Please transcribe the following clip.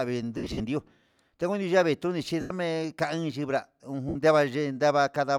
tenguio ndeku ni yavii tuni chinadame kain chinda ndeva yen kava'a